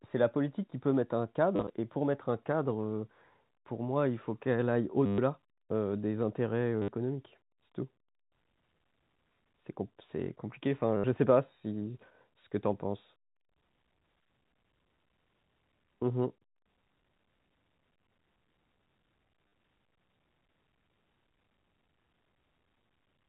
c'est la politique qui peut mettre un cadre. Et pour mettre un cadre, euh, pour moi, il faut qu'elle aille au-delà euh, des intérêts euh, économiques. C'est tout. C'est com- c'est compliqué. Enfin, je sais pas si ce que t'en penses. Mhm,